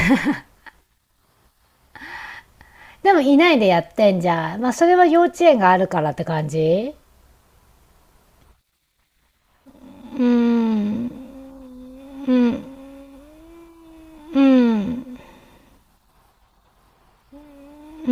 でもいないでやってんじゃん。まあそれは幼稚園があるからって感じうーん、うん、うん、う